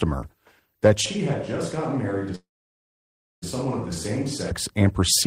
that she had just gotten married to someone of the same sex and proceeded